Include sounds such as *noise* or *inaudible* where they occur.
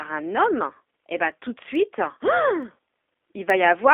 un homme, eh ben tout de suite, *gasps* il va y avoir